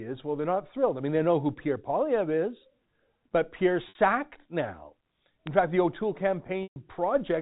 is, well, they're not thrilled. I mean, they know who Pierre Poilievre is, but Pierre's sacked now. In fact, the O'Toole campaign project